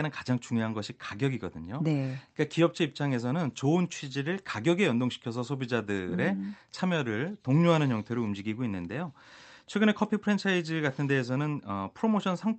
가장 중요한 것이 가격이거든요. 네. 그러니까 기업체 입장에서는 좋은 취지를 가격에 연동시켜서 소비자들의 음. 참여를 독려하는 형태로 움직이고 있는데요. 최근에 커피 프랜차이즈 같은 데에서는 어, 프로모션